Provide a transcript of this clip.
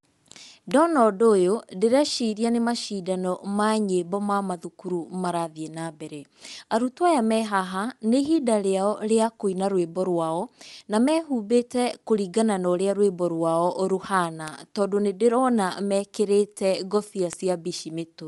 Ndona ũndũ ũyũ ndĩreciria nĩ macindano ma nyĩmbo ma mathukuru marathiĩ nambere. Arutwo aya mehaha, nĩ ihinda rĩao rĩa kũina rwĩmbo rwao na mehumbĩte kũringana norĩa rwĩmbo rwao rũhana, tondũ nĩ ndĩrona mekĩrĩte ngobia cia mbici mĩtwe.